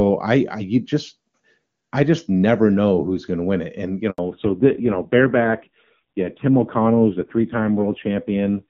so I, I, you just, I just never know who's going to win it. And, you know, so that, you know, bareback, yeah, Tim O'Connell, who's a three time world champion,